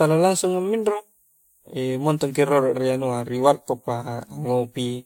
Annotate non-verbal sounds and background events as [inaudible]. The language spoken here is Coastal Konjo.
tala langsunga aminro [hesitation] montong ki rolo ri anu a ri warkop a ngopi